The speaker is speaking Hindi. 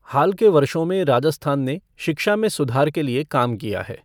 हाल के वर्षों में राजस्थान ने शिक्षा में सुधार के लिए काम किया है।